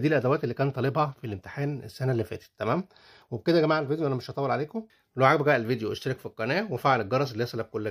دي الادوات اللي كان طالبها في الامتحان السنه اللي فاتت تمام وبكده يا جماعه الفيديو انا مش هطول عليكم لو عجبك الفيديو اشترك في القناه وفعل الجرس ليصلك كل